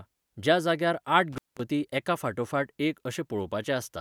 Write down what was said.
ज्या जाग्यार आठ गणपती एका फाटोफाट एक अशे पळोवपाचे आसतात.